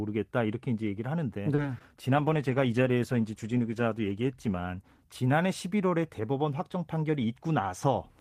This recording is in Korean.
모르겠다 이렇게 이제 얘기를 하는데 네. 지난번에 제가 이 자리에서 이제 주진우 기자도 얘기했지만 지난해 11월에 대법원 확정 판결이 있고 나서